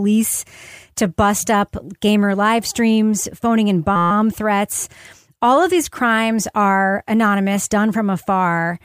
police to bust up gamer live streams, phoning in bomb threats all of these crimes are anonymous, done from afar.